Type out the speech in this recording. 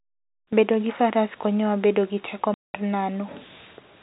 Bedo gi Faras konyowa bedo gi teko nano.